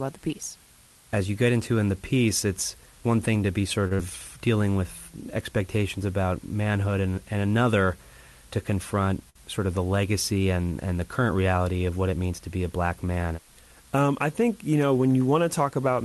about the piece as you get into in the piece, it's one thing to be sort of dealing with expectations about manhood, and, and another to confront sort of the legacy and, and the current reality of what it means to be a black man. Um, I think, you know, when you want to talk about